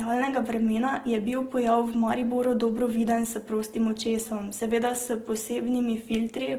idealnega vremena je bil pojav v Mariboru dobro viden s prostim očesom, seveda s posebnimi filtri,